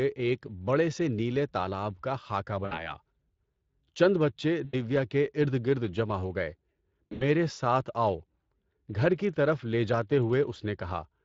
ایک بڑے سے نیلے تالاب کا خاکہ چند بچے دویا کے ارد گرد جمع ہو گئے۔ میرے ساتھ آؤ، گھر کی طرف لے جاتے ہوئے اس نے کہا،